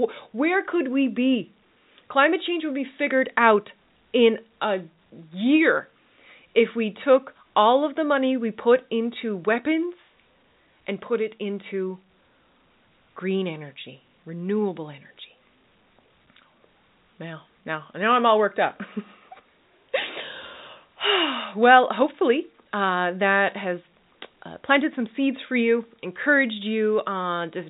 Where could we be? Climate change would be figured out in a year if we took all of the money we put into weapons and put it into green energy, renewable energy. Now, now, now I'm all worked up. well, hopefully uh, that has uh, planted some seeds for you, encouraged you uh, to,